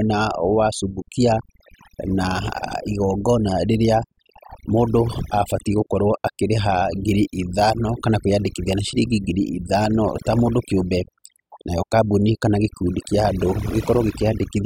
wa Subukia, na igongona rĩrĩa mũndũ abatiĩ gukorwo akĩrĩha ngiri ithano kana kwĩandĩkithia na ciringi ngiri ithano ta mũndũ kĩũmbe, nayo kambuni kana gĩkundi kĩa andũ gĩkorwo gĩkiandĩkithia